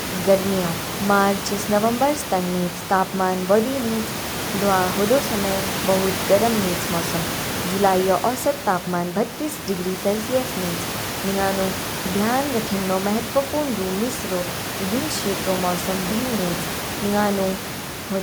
गर्मियाँ, मार्च ईस नवंबर सतंग निच, तापमान बौधि निच दवा हदौ समय बहुत गर्म निच मौसम, जुलाईऔ औसत तापमान बत्तीस डिग्री सेलसियस निच। निंगानु ध्यान रखेन्नो महत्वपूर्ण दु मिस्रो विभिन्न क्षेत्रों मौसम भिन्न निच, निंगानु